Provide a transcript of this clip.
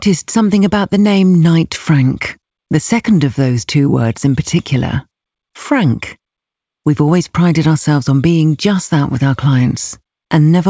noticed something about the name Knight Frank, the second of those two words in particular. Frank. We've always prided ourselves on being just that with our clients, and never